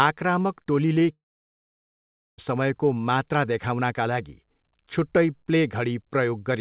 आक्रामक टोलीले समयको मात्रा देखाउनाका लागि छुट्टै प्ले घडी प्रयोग